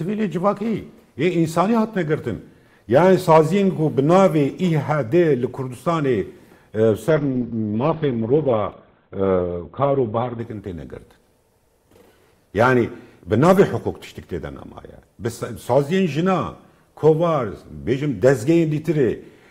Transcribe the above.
سیویل جواکی یه انسانی هاتن گرتن یعنی سازیان کو بناوی ای هده لکردستان سر ماف مروفا کارو بار دکن تینه گرتن یعنی بناوی حقوق تشتک دیدن اما یا سازیان جنا کووار بیجم دزگین دیتره